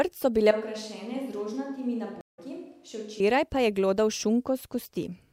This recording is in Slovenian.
so bile okrašene z rožnatimi naborki, še včeraj pa je glodal šunko s kosti!